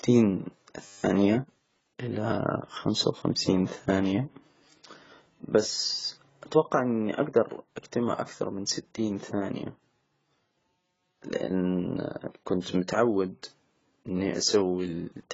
ستين ثانية إلى خمسه وخمسين ثانية، بس أتوقع إني أجدر أكتمها أكثر من ستين ثانية، لأن كنت متعود إني أسوي